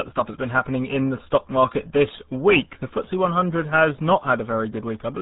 the stuff that's been happening in the stock market this week. The FTSE 100 has not had a very good week. I believe